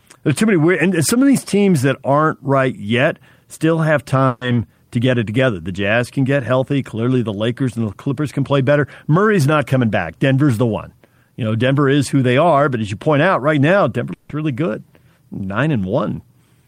There's too many weird. And some of these teams that aren't right yet still have time to get it together. The Jazz can get healthy. Clearly, the Lakers and the Clippers can play better. Murray's not coming back. Denver's the one. You know, Denver is who they are, but as you point out, right now, Denver really good. Nine and one.